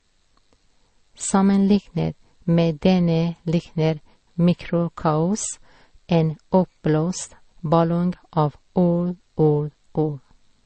Sammenliknet med denne likner "Mikrokaos" en oppblåst ballong av ord, ord, ord.